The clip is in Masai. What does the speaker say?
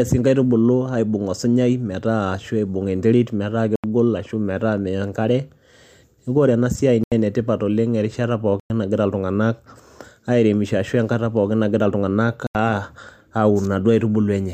sii inkaitubulu aibung' osinyai metaa ashu aibung' enterit metaa kegol ashu metaa meya enkare. Neeku ore ena siai nee ene tipat oleng' erishata pookin nagira iltung'anak airemisho ashu enkata pookin nagira iltung'anak aa aun inaduo aitubulu enye.